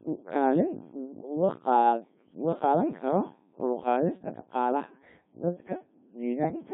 uu kaalin uga qaadan karo kor u qaadista dhaqaalaha dadka deegaanka.